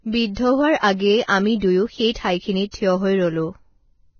বিদ্ধ হোৱাৰ আগেয়ে আমি দুয়ো সেই ঠাইখিনিত থিয় হৈ ৰলোঁ